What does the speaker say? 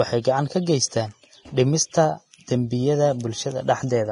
waxay gacan ka geystaan ??dhimista dembiyada bulshada dhexdeeda.